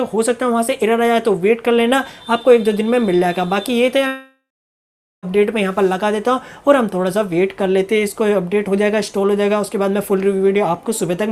हो हो सकता है वहाँ से एरर आया तो तो वेट कर लेना आपको एक दो दिन में मिल जाएगा बाकी ये था यार अपडेट में यहाँ पर लगा देता हूँ और हम थोड़ा सा वेट कर लेते हैं इसको अपडेट हो जाएगा स्टॉल हो जाएगा उसके बाद में फुल रिव्यू वीडियो आपको सुबह तक